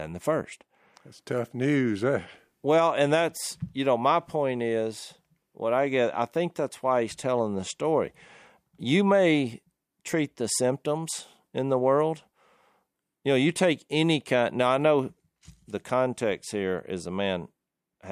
than the first. That's tough news. Eh? Well, and that's, you know, my point is what I get, I think that's why he's telling the story. You may treat the symptoms in the world. You know, you take any kind, now I know the context here is a man had